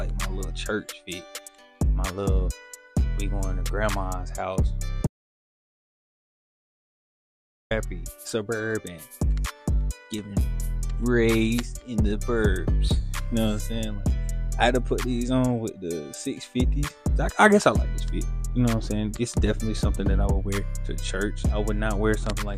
my little church fit. My little we going to grandma's house preppy, suburban, giving raised in the burbs. You know what I'm saying? Like I had to put these on with the 650s. I, I guess I like this fit. You know what I'm saying? It's definitely something that I would wear to church. I would not wear something like